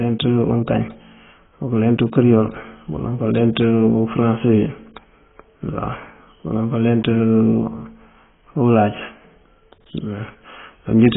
kaleenţ unkañ, baloŋ kaleenţ ukiriol, baloŋ kaleenţ ufëranse waw, baloŋ kaleenţ uláaţ. Njí ţí